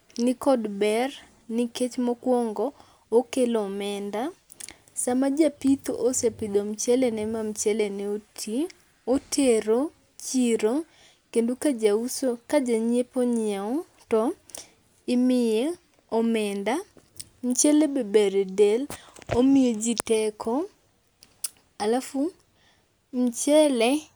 ni kod ber, nikech mokwongo, okelo omenda. Sama japitho osepidho mchelene, ma mchelene oti, otero chiro kendo ka jauso, ka janyiepo onyiewo, to imiye omenda. Mchele be ber e del, omiyo ji teko, alafu mchele.